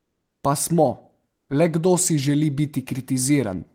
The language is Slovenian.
Pa smo, le kdo si želi biti kritiziran!